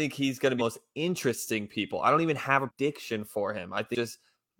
he's going to most interesting people. I don't even have a prediction for him. I think just